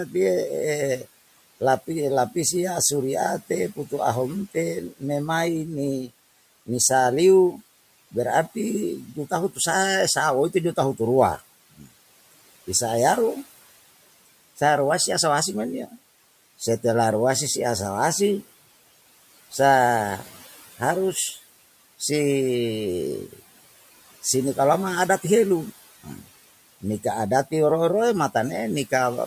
nanti lapi lapisi ya asuriate putu ahonte nemai ni ni saliu, berarti juta hutusai sa'a woi juta hutu rua i sa'e yaru sa'a ruasi asawasi menyo. Setelah ruasi si asawasi saharus si sinikolama adat helu, nikah adat ye roe roe matane en, nikah